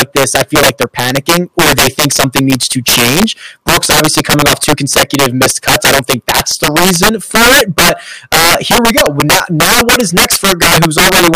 like this, I feel like they're panicking or they think something needs to change. Brooks obviously coming off two consecutive missed cuts. I don't think that's the reason for it, but uh, here we go. Now, now what is next for a guy who's already one